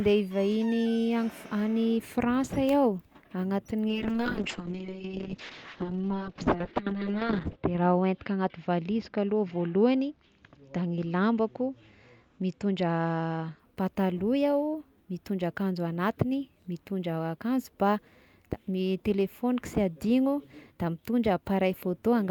andeha hivahigny any fran- any Frantsa iaho anatign'ny herinandro ame amy maha mpizaha tagny anah de raha hoentiko anaty valiziko aloha voalohagny da gny lambako, mitondra patalohy iaho, mitondra akanjo anatiny, mitondra akanjo ba, da ny telefogniko sy adino, da mitondra appareil photo